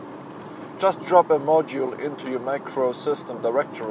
Just drop a module into your MacroSystem directory,